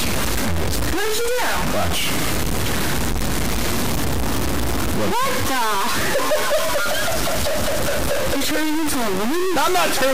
there it is. What did you do? Watch. Look. What the? You're turning into a woman? No, I'm not turning